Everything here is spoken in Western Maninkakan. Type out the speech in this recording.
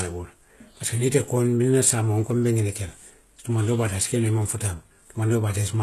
ne bulu. Parisiko niŋ ite ko nna saamoo nko be ňiŋ ne ke la, tumaŋ doobaato a se ke noo i maŋ futa a ma; tumaŋ doobaato a maŋ